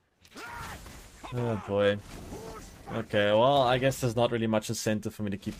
Oh boy. Okay, well, I guess there's not really much incentive for me to keep